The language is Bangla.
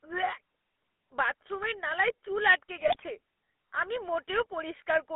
ওয়াক! বাথরুমের নালায় চুল আটকে গেছে। আমি মোটেও পরিষ্কার